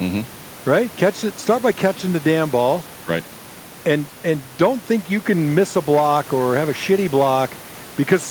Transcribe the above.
Mm-hmm. Right? Catch it. Start by catching the damn ball. Right and and don't think you can miss a block or have a shitty block because